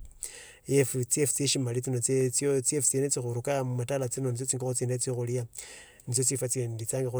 yafu tsieshimali chino chio chio cho khurukaa mmatala tsino nicho tsingoho tsiene tsiokhulia nitsio tsifwa tsie nditsonga